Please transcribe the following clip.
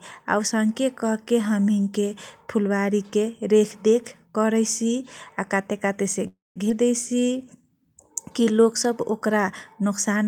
औसनके कहके हमीनके फूलबारीके रेखदेख करैछि आ काते कातेसे घेरदेइछि कि लोग सब ओकरा नोक्सान